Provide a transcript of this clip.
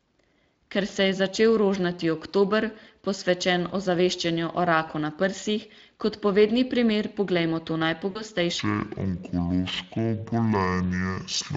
Ker se je začel rožnati oktober, posvečen ozaveščanju o raku na prsih, kot povedni primer poglejmo to najpogostejše onkološko obolenje